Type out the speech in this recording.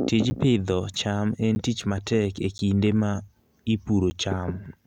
Tij Pidhoo cham en tich matek e kinde ma ipuro cham